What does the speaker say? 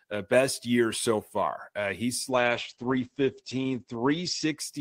uh, best year so far. Uh, he slashed 315, 367,